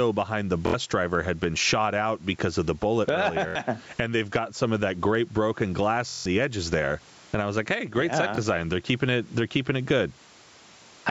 behind the bus driver had been shot out because of the bullet earlier. and they've got some of that great broken glass the edges there. And I was like, hey, great yeah. set design. They're keeping it they're keeping it good.